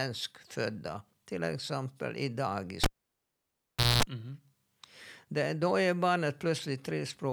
svenskfödda. Till exempel i dagiset Mm. Det, då är barnet plötsligt trespråkig